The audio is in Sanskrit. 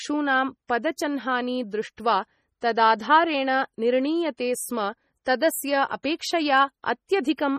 पशूनां पदचह्नानि दृष्ट्वा तदाधारेण निर्णीयते स्म तदस्य अपेक्षया अत्यधिकम्